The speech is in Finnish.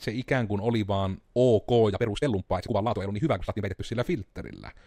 se ikään kuin oli vaan ok ja perustellumpaa, että se kuvan laatu ei ollut niin hyvä, kun se saatiin peitetty sillä filterillä.